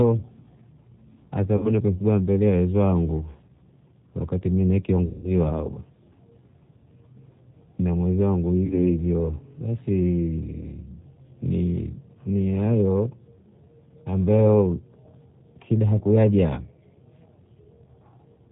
leo adhwabu nikapewa mbele ya wenzangu wakati mimi ni kiongozi wao bwana na mwenzangu hivyo hivyo basi ni- ni hayo ambayo kidahakuhaja